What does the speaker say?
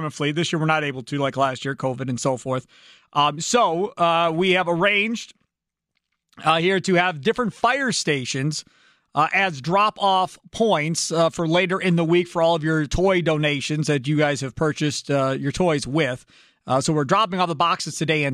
and Fleet. This year, we're not able to, like last year, COVID and so forth. Um, so uh, we have arranged – uh, here to have different fire stations uh, as drop off points uh, for later in the week for all of your toy donations that you guys have purchased uh, your toys with. Uh, so we're dropping off the boxes today and